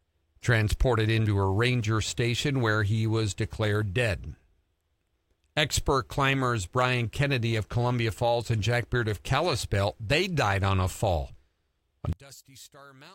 Transported into a ranger station where he was declared dead. Expert climbers Brian Kennedy of Columbia Falls and Jack Beard of Kalispell, they died on a fall on Dusty Star Mountain